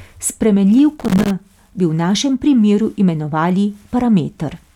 Spremenljivko n bi v našem primeru imenovali parameter.